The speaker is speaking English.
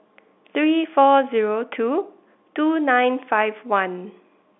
three four zero two two nine five one